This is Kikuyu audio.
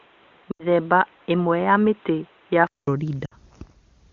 Mĩthemba Ĩmwe ya Mĩtĩ ya Florida